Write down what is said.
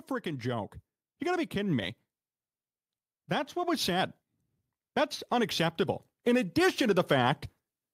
freaking joke. You gotta be kidding me. That's what was said. That's unacceptable in addition to the fact